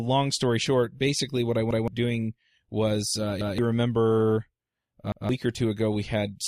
long story short, basically what I wound up doing was, uh, if you remember, uh, a week or two ago we had